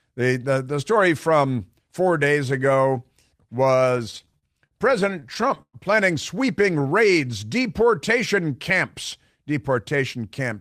the, the, the story from four days ago was President Trump planning sweeping raids, deportation camps, deportation camps,